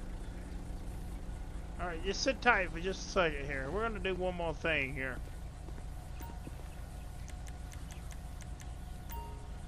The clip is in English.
Alright, just sit tight for just a second here. We're going to do one more thing here.